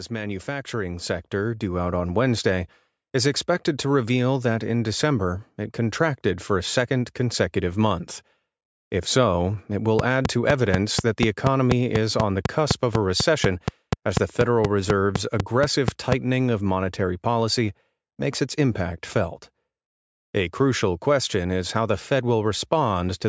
manufacturing sector, due out on Wednesday, is expected to reveal that in December it contracted for a second consecutive month. If so, it will add to evidence that the economy is on the cusp of a recession as the Federal Reserve's aggressive tightening of monetary policy makes its impact felt. A crucial question is how the Fed will respond to